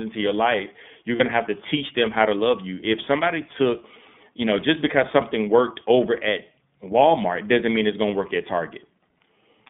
into your life, you're going to have to teach them how to love you. If somebody took, you know, just because something worked over at Walmart doesn't mean it's going to work at Target